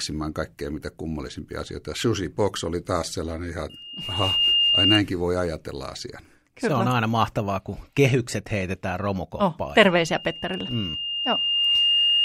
keksimään kaikkea mitä kummallisimpia asioita. Susi Box oli taas sellainen ihan, aha, ai näinkin voi ajatella asian. Kyllä. Se on aina mahtavaa, kun kehykset heitetään oh, romukoppaan. Oh, terveisiä Petterille. Mm. Joo.